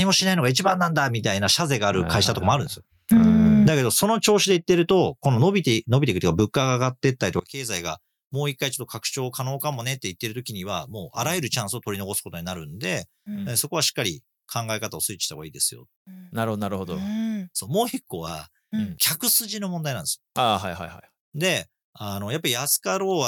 もしないのが一番なんだみたいな謝罪がある会社とかもあるんですよ。だけど、その調子で言ってると、この伸びて、伸びていくというか、物価が上がっていったりとか、経済がもう一回ちょっと拡張可能かもねって言ってる時には、もうあらゆるチャンスを取り残すことになるんで、うん、そこはしっかり考え方をスイッチした方がいいですよ。なるほど、なるほど。そう、もう一個は、うん、客筋の問題なんです。ああ、はいはいはい。で、あの、やっぱり安かろう